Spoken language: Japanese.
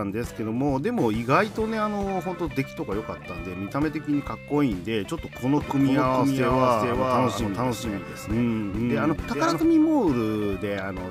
んですけども、でも意外とね、あの、本当出来とか良かったんで、見た目的にかっこいいんで、ちょっとこの組み合わせは、あの、楽しみですね。うん。で、あの、宝富モールで、あの、